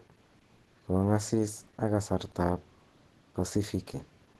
kongasis ak kasartab pasifiki